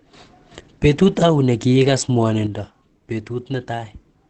Petut au ne kiikas mwanindo petut ne tai .